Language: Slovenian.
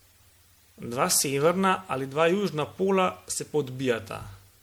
Dva severna ali dva južna pola se pa odbijata.